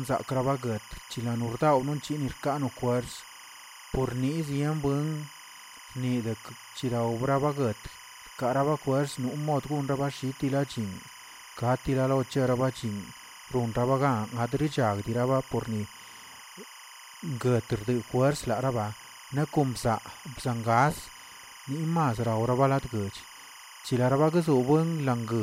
konzakra baguet chila nordawnə non chinirkawno fuers por nizə sian buen chnire chira bawguet rkara ba juers non mod jinra bashiti lachin, katerolabachin, ronrabagan adirachag diraba por ni gueterdi juerslaaraba naꞌ kon bzaa zangas nimas raurabalagtguech, chila bargue zobwen lamguəs